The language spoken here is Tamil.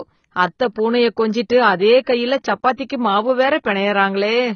அத்தை பூனைய கொஞ்சிட்டு அதே கையில சப்பாத்திக்கு மாவு வேற பினையறாங்களே .